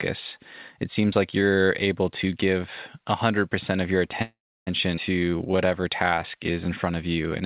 focus. It seems like you're able to give 100% of your attention to whatever task is in front of you. And